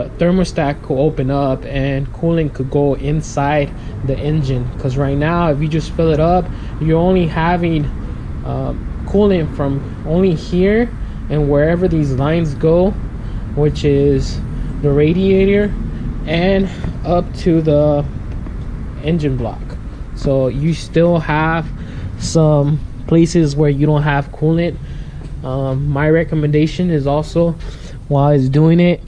thermostat could open up and cooling could go inside the engine. Because right now, if you just fill it up, you're only having um, coolant from only here and wherever these lines go, which is the radiator and up to the engine block. So you still have some places where you don't have coolant um, my recommendation is also while it's doing it